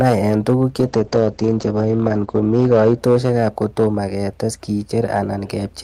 anai eng' tuguk chetetotin chepo iiman komii kaiitosiekap kotooma keetes kiicher anan kebcheii